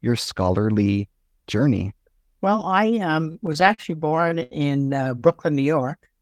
your scholarly journey? Well, I um, was actually born in uh, Brooklyn, New York,